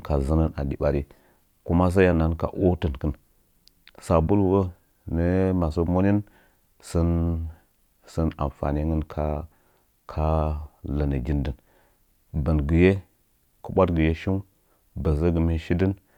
ka zɨnən adi bari kuma səya nahan ka'ohɨnkɨn adi ɓari sabuluwo nə'ə masəə monin sən sən awufane ngən ka cənəgin dɨn bəngɨye kɨbwadiye shiung həzəgɨmɨn shi dɨn